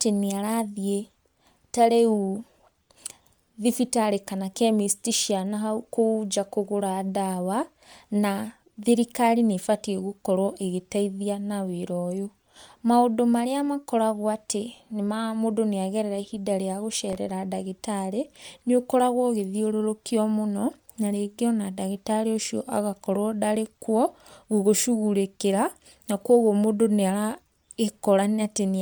nĩ arathiĩ ta rĩu thibitarĩ kana chemist cia nahau kũu nja kũgũra ndawa, na thirikari nĩ ĩbatie gũkorwo ĩgĩteithia na wĩra ũyũ. Maũndũ marĩa makoragwo atĩ nĩ ma mũndũ nĩ agerera ihinda rĩa gũcerera ndagĩtarĩ, nĩ ũkoragwo ũgĩthiũrũrũkio mũno, na rĩngĩ ona ndagĩtarĩ ũcio agakorwo ndarĩ kuo gũgũcugurĩkĩra, na koguo mũndũ nĩ araikora atĩ nĩ